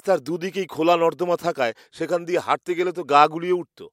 রাস্তার দু'দিকেই খোলা নর্দমা থাকায় সেখান দিয়ে হাঁটতে গেলেই তো গা গুলিয়ে উঠত।